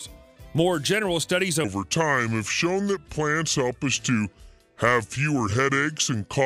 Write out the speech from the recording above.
More general studies over time have shown that plants help us to have fewer headaches and